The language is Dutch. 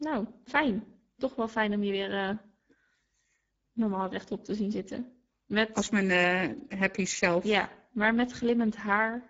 Nou, fijn. Toch wel fijn om je weer uh, normaal rechtop te zien zitten. Met... Als mijn eh, happy self. Ja, maar met glimmend haar